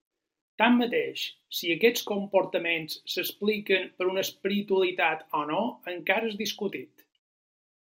Tanmateix, si aquests comportaments s'expliquen per una espiritualitat o no encara és discutit.